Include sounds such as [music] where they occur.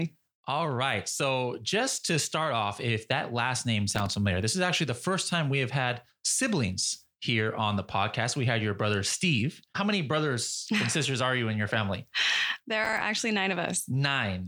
All right. So, just to start off, if that last name sounds familiar, this is actually the first time we have had siblings here on the podcast. We had your brother, Steve. How many brothers and [laughs] sisters are you in your family? There are actually nine of us. Nine.